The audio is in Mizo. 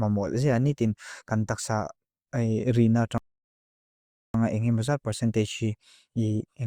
mamo. Zia niti kan taksa e rina tranga enge maza percentage e